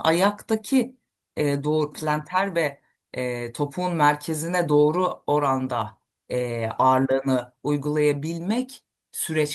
ayaktaki e, doğru planter ve e, topuğun merkezine doğru oranda e, ağırlığını uygulayabilmek süreç